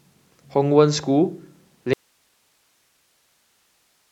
Hong Wen School